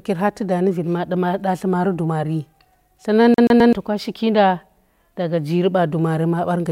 virkir har tu da nu vid ma du ma da tli maa ri dumari, tlumar to ka shiki nda daga kjiri ɓa dumari